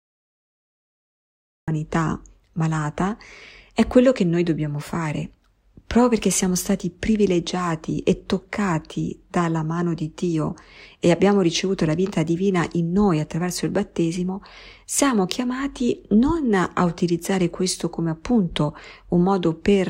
solidarietà umanità malata è quello che noi dobbiamo fare, proprio perché siamo stati privilegiati e toccati dalla mano di Dio e abbiamo ricevuto la vita divina in noi attraverso il battesimo, siamo chiamati non a utilizzare questo come appunto un modo per